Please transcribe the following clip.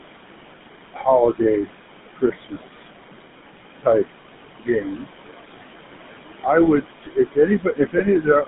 holiday Christmas type game, I would if anybody if any there